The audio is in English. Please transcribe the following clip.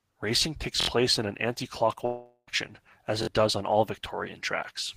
Racing takes place in an anti-clockwise direction, as it does on all Victorian tracks.